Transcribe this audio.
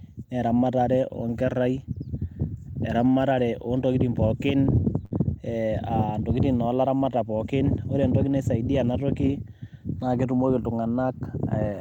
naa eramatare nkerai. eramatare oo ntokitin pookin. intokitin olaramatak pookin. ore entoki naisaidia ena toki naa ketumoki iltunganak